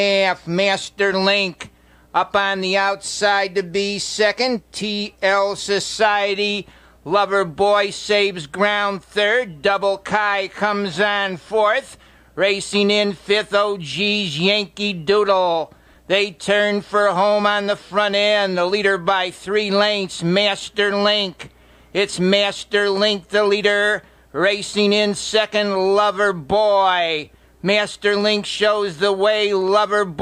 half. Master Link up on the outside to be second. TL Society Lover Boy saves ground third. Double High comes on fourth. Racing in fifth, OG's Yankee Doodle. They turn for home on the front end. The leader by three lengths, Master Link. It's Master Link, the leader. Racing in second, Lover Boy. Master Link shows the way. Lover